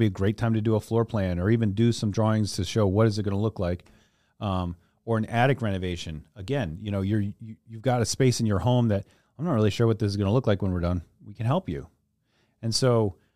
be a great time to do a floor plan or even do some drawings to show what is it going to look like. Um, or an attic renovation. Again, you know, you're, you, you have got a space in your home that I'm not really sure what this is going to look like when we're done. We can help you. And so,